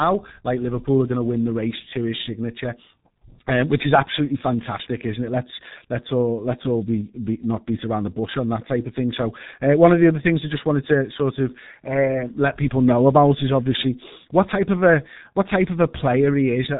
now like Liverpool are going to win the race to his signature. Um, which is absolutely fantastic, isn't it? Let's let's all let's all be, be not beat around the bush on that type of thing. So uh, one of the other things I just wanted to sort of uh, let people know about is obviously what type of a what type of a player he is. I